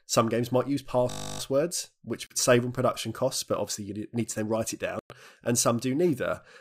Some games might use passwords, which would save on production costs, but obviously you need to then write it down, and some do neither.